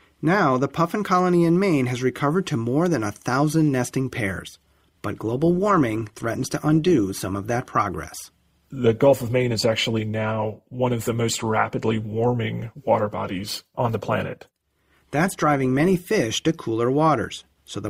Now, the puffin colony in Maine has recovered to more than a thousand nesting pairs, but global warming threatens to undo some of that progress. The Gulf of Maine is actually now one of the most rapidly warming water bodies on the planet. That's driving many fish to cooler waters, so the